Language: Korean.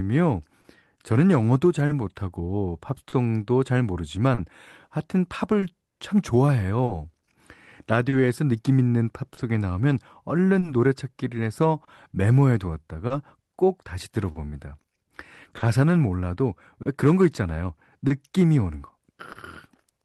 님이요. 저는 영어도 잘 못하고 팝송도 잘 모르지만 하여튼 팝을 참 좋아해요. 라디오에서 느낌 있는 팝 속에 나오면 얼른 노래 찾기를 해서 메모해 두었다가 꼭 다시 들어봅니다. 가사는 몰라도 왜 그런 거 있잖아요. 느낌이 오는 거.